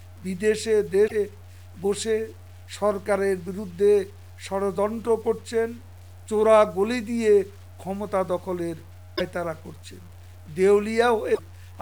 বিদেশে দেশে বসে সরকারের বিরুদ্ধে ষড়যন্ত্র করছেন চোরা গলি দিয়ে ক্ষমতা দখলের পায়তারা করছেন দেউলিয়া হয়েছে